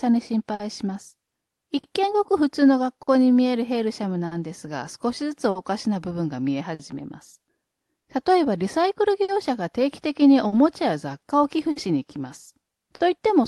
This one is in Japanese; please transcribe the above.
さに心配します。一見ごく普通の学校に見えるヘールシャムなんですが、少しずつおかしな部分が見え始めます。例えばリサイクル業者が定期的におもちゃや雑貨を寄付しに来ます。と言っても